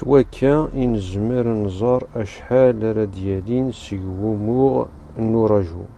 wakka i nezmer ad nẓer acḥal ara d-yalin seg wumuɣ n uraju.